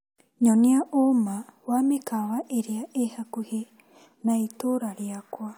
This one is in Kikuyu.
Nyonia ũma wa mĩkawa ĩrĩa ĩ hakuhĩ na itũra rĩakwa